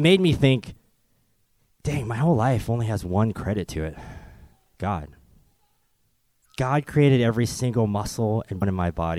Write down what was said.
made me think, dang, my whole life only has one credit to it God. God created every single muscle and in my body